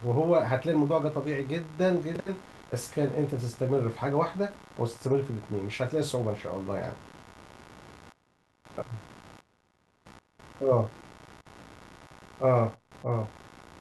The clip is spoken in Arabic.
وهو هتلاقي الموضوع ده طبيعي جدا جدا بس كان أنت تستمر في حاجة واحدة أو تستمر في الاتنين مش هتلاقي صعوبة إن شاء الله يعني آه آه آه